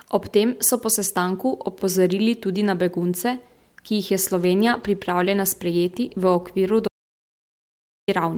Ob tem so po sestanku opozorili tudi na begunce, ki jih je Slovenija pripravljena sprejeti v okviru ravni.